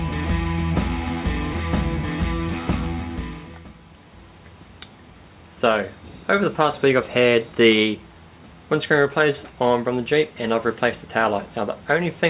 So, over the past week I've had the windscreen replaced on Brum the Jeep and I've replaced the tail light. Now the only thing